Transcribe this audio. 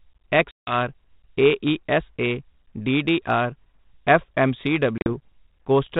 ਐਕਸਆਰ, AESA, DDR FMCW, coastal